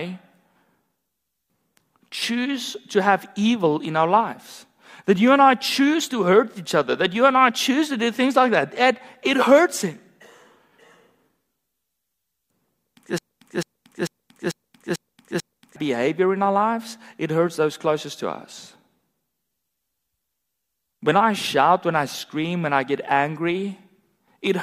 choose to have evil in our lives. That you and I choose to hurt each other, that you and I choose to do things like that. It, it hurts him. The behavior in our lives, it hurts those closest to us. When I shout, when I scream, when I get angry, it